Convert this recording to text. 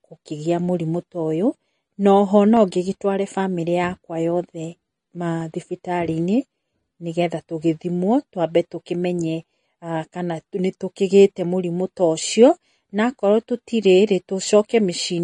gũkĩgĩa mũrimũ ta ũyũ noho nongĩgĩtware bamĩrĩ yakwa yothe mathibitarĩ i-nĩ nĩgetha tũgĩthimwo twambe tũkĩmenye nĩ tũkĩgĩte mũrimũ ta ũcio na akorwo tũtirĩ rĩ tũcoke mĩciĩ